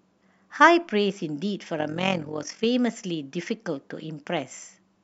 high praise indeed from a man who was famously difficult to impress